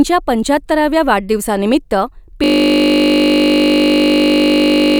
यांच्या पंचाहत्तराव्या वाढदिवसानिमित्त